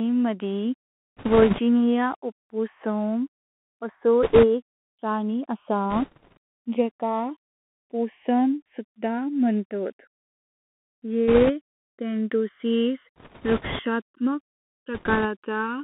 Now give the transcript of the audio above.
प्राणीमद्दी Virginia opossum असा एक प्राणी आसा जेका पोसूम सुद्धा म्हुंटात। ह्ये ठांटॉसिस रक्षकात्मक प्रकाराच्या